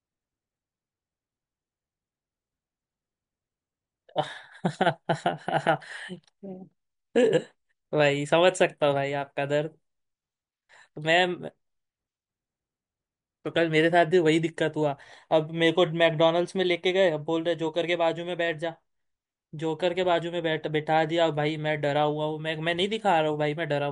भाई समझ सकता हूँ भाई आपका दर्द मैं तो कल मेरे साथ भी वही दिक्कत हुआ अब मेरे को मैकडोनल्ड्स में लेके गए अब बोल रहे जोकर के बाजू में बैठ जा जोकर के बाजू में बैठ बिठा दिया अब भाई मैं डरा हुआ हूँ मैं मैं नहीं दिखा रहा हूँ भाई मैं डरा